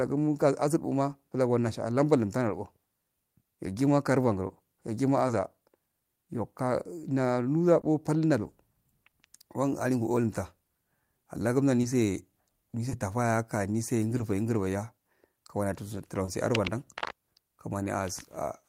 muka arzuguma plango asha lambul tanaduno yagima karu balangumo yagima aza nyior ka na nuzabo pal naluwa wan alibgu unta allagunani joye nisr tapayaka ndise gurfeyi ngorfaiya kumani aturon tunse arwandan kumani aski